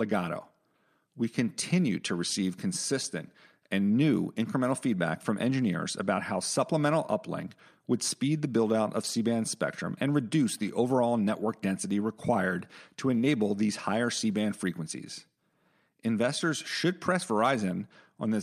Legato. We continue to receive consistent and new incremental feedback from engineers about how supplemental uplink would speed the buildout of C band spectrum and reduce the overall network density required to enable these higher C band frequencies. Investors should press Verizon on this